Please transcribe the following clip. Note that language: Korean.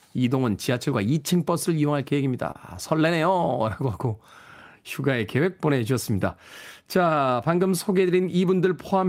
이동은 지하철과 2층 버스를 이용할 계획입니다. 설레네요. 라고 하고 휴가의 계획 보내주셨습니다. 자, 방금 소개해드린 이분들